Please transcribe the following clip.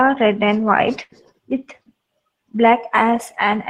are red and white, with black as an